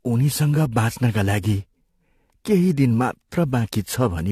उनीसँग बाँच्नका लागि केही दिन मात्र बाँकी छ भनी